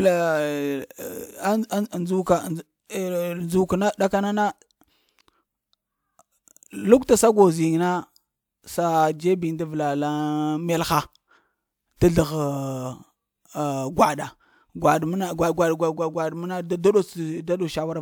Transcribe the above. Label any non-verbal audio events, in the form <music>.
<hesitation> aa ndzuka-ndzuk na ɗaka nana lukta sa goz yiŋ na sa dzebi da vla laŋ melha, da zlegh ah gwaɗa gwaɗ məna a gwa-gwa-gwaɗ məna da ɗots da dow shawara